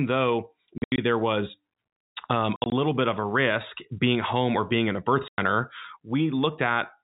though maybe there was um, a little bit of a risk being home or being in a birth center, we looked at